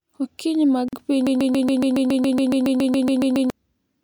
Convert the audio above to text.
Okinyi ma piny